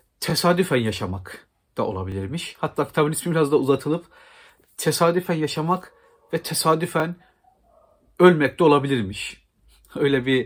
tesadüfen yaşamak da olabilirmiş. Hatta kitabın ismi biraz da uzatılıp tesadüfen yaşamak ve tesadüfen ölmek de olabilirmiş. Öyle bir